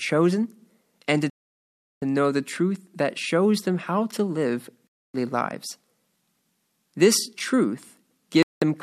chosen and to know the truth that shows them how to live godly lives. This truth gives them